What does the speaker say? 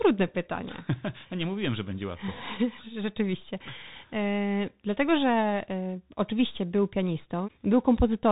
trudne pytanie. nie mówiłem, że będzie łatwo. Rzeczywiście. E, dlatego, że e, oczywiście był pianistą, był kompozytorem,